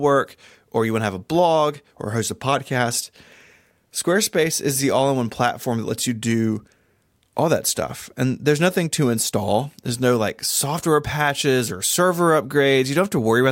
work, or you want to have a blog or host a podcast. Squarespace is the all in one platform that lets you do all that stuff. And there's nothing to install. There's no like software patches or server upgrades. You don't have to worry about